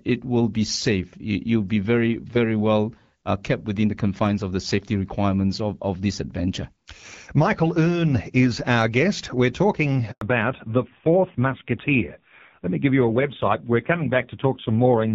it will be safe. You, will be very very well uh, kept within the confines of the safety requirements of, of this adventure. Michael Oon is our guest. We're talking about The Fourth Musketeer, let me give you a website. We're coming back to talk some more in